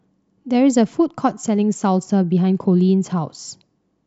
there is a food court selling Salsa behind Coleen's house